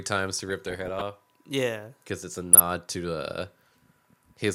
times to rip their head off. Yeah. Because it's a nod to uh his